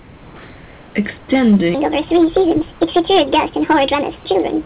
Extending over three seasons, it featured ghost and horror dramas for children.